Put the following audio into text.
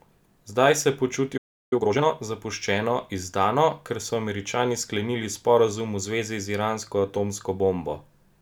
Zdaj se počuti ogroženo, zapuščeno, izdano, ker so Američani sklenili sporazum v zvezi z iransko atomsko bombo.